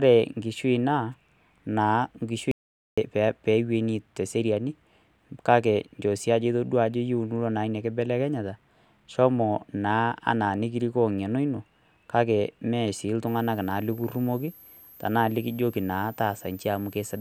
kore enkishui naa enkishui peewuenii teseriani, kake njoo duo siiyie ajo itodua ina kibelekenyata, shomo naa anaa enekirikoo eng'eno ino, kake mee sii iltung'ana lekirumoki, tnaa naa kijoki taasa nji amu naa kesidai,